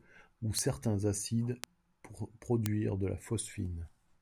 ou certains acides pour produire de la phosphine.